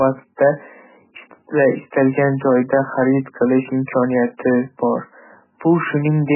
vaqtda va istalgan joyda xarid qilish imkoniyati bor. Bu shuningdek,